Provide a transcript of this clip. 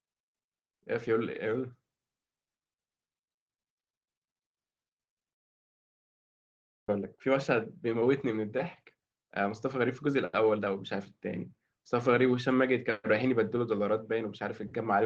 يا فيول يقول اقول لك في مشهد بيموتني من الضحك آه، مصطفى غريب في الجزء الاول ده ومش عارف التاني مصطفى غريب وهشام ماجد كانوا رايحين يبدلوا دولارات باين ومش عارف اتجمع